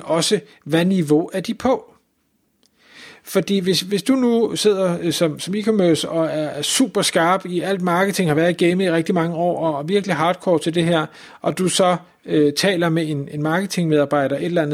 også, hvad niveau er de på? Fordi hvis, hvis du nu sidder øh, som, som e-commerce og er super skarp i alt marketing, har været i game i rigtig mange år og er virkelig hardcore til det her, og du så øh, taler med en, en marketingmedarbejder et eller andet